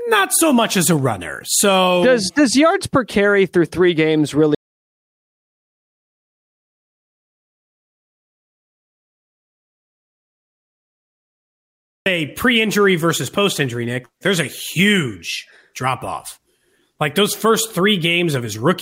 not so much as a runner. So does does yards per carry through three games really say pre-injury versus post-injury, Nick, there's a huge drop off. Like those first three games of his rookie